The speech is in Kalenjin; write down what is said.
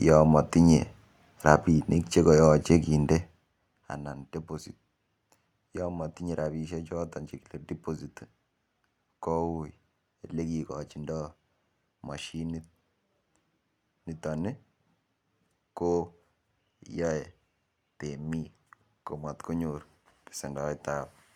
yo matinye rapinik chekayache kinde ana deposit yo matinye rapishek choton chekile deposit ko ui olekikochindo mashinit niton ko yoe temik komatkonyor besendoet ap